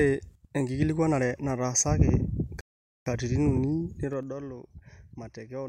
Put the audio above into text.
enkikilikuanare nataasaki katitin uni neitodolua matokea